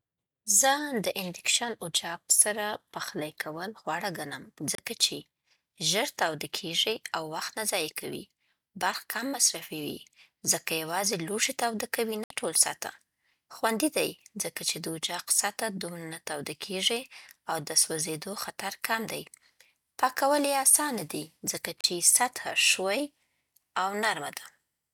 زه د انډکشن اجاق سره پخلی کول غوره ګڼم، ځکه چې: ژر تاوده کېږي او وخت نه ضایع کوي. برق کم مصرفوي، ځکه یواځې لوښي تاوده کوي، ټول سطحه. خوندي دی، ځکه چې د اجاق سطحه دومره نه تاوده کېږي او د سوځېدو خطر کم دی. پاکول یې اسانه دي، ځکه چې سطحه ښوي او نرمه ده.